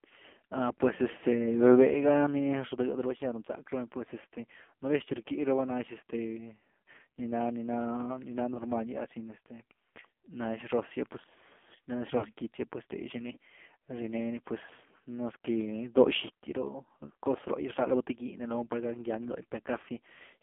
Ah pues este véh-véh ga ny rdëdy raba xina riwnzack rabani, pues este nú vez tchi rký raba nax este ní na- ni ná, ni ná normal gy’ah sin este, nax roz gy pues nax roz gy tche pues este té xini nienee ni pues mas que dó xity dóh cos rohgyas rzald raba th giny loony par gack ngýani dó’gy per casi